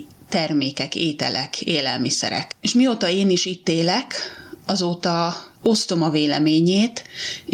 termékek, ételek, élelmiszerek. És mióta én is itt élek, azóta osztom a véleményét,